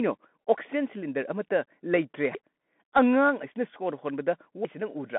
Oxygen cylinder ꯑꯃꯠꯇ ꯂꯩꯇ꯭ꯔꯦ ꯑꯉꯥꯡ ꯑꯁꯤꯅ ꯁꯣꯔ ꯍꯣꯟꯕꯗ ꯋꯥꯔꯤꯁꯦ ꯅꯪ ꯎꯗ꯭ꯔꯥ?